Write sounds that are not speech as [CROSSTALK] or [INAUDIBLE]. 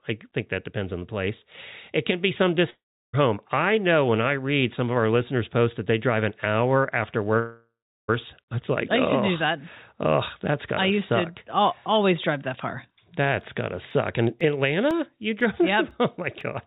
I think that depends on the place. It can be some distance home. I know when I read some of our listeners post that they drive an hour after work horse. It's like I oh, should do that. Oh, that's got. I used suck. to always drive that far. That's gotta suck. And Atlanta, you drove? [LAUGHS] Yep. oh my god,